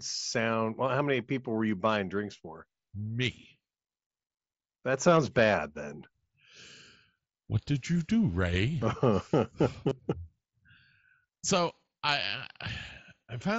sound well. How many people were you buying drinks for? Me. That sounds bad. Then. What did you do, Ray? so I, I finally